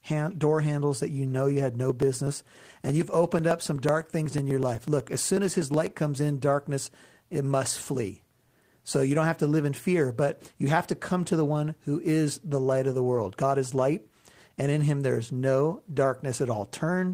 hand, door handles that you know you had no business and you've opened up some dark things in your life. Look, as soon as his light comes in, darkness, it must flee. So you don't have to live in fear, but you have to come to the one who is the light of the world. God is light, and in him there is no darkness at all. Turn